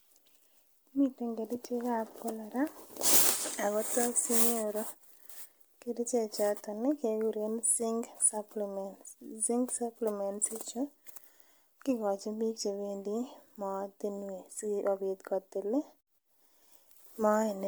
Miten kerchek ab cholera akotos inyoru kerchek choton kekuren zink supplements ako zink supplements Chu kingen Kole igochin bik chebendi moatinwek sikobit kotil Moet